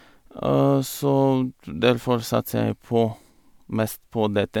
Så t derfor satser jeg på mest på dette.